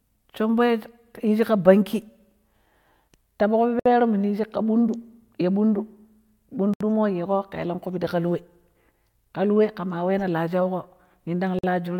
shomboi yisii ƙa banki, ta foƙ pipero minu yishi ƙa ɓundu, ya ɓundu, ɓundummo yiƙero ƙelenƙu pidi ƙaal we ƙalwe ƙema wena la shauƙo yindang la juraa,